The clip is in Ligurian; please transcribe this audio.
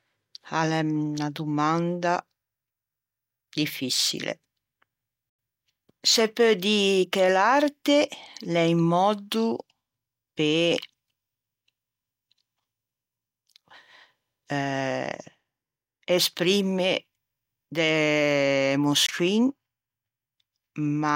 A l'é unna domanda diffiçile. Se peu dî che l'arte l'é un mòddo pe esprimme de emoçioin ma